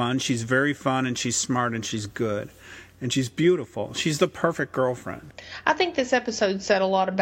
She's very fun and she's smart and she's good. And she's beautiful. She's the perfect girlfriend. I think this episode said a lot